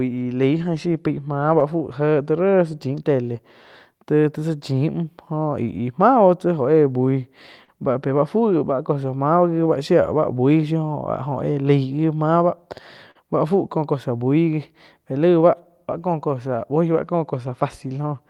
buih laig ain zhoi paih máh bá fu éh ti réh záh chin tele ti-ti zah chim mu jóh ih-ih mah oh tsi oh éh buih bá pe bha fu gibá cosa máh lau shia bá buih gi shiu oh ba éh laig gi máh báh ba fu có cosa bui gi laig báh- báh có cosa buioh báh có cosa fácil joh